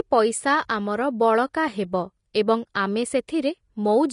ପଇସା ଆମର ବଳକା ହେବ, ଏବଂ ଆମେ ସେଥିରେ ମଉଜ୍